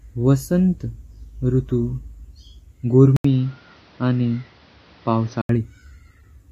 वसंत ऋतु, गोरमी आनी पावसाळी।